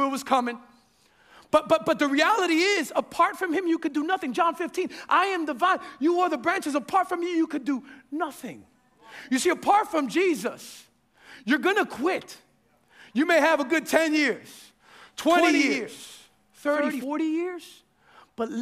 it was coming. But, but, but the reality is, apart from him, you could do nothing. John 15, I am the vine, you are the branches. Apart from you, you could do nothing. You see, apart from Jesus, you're gonna quit. You may have a good 10 years, 20 years, 30, 40 years, but